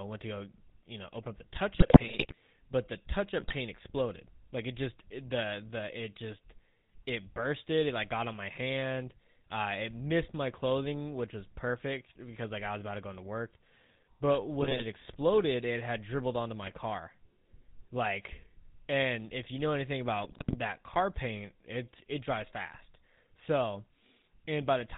went to go, you know, open up the touch up paint, but the touch up paint exploded. Like it just the the it just it bursted. It like got on my hand. Uh, it missed my clothing, which was perfect because like I was about to go into work. But when it exploded, it had dribbled onto my car. Like, and if you know anything about that car paint, it it dries fast. So and by the time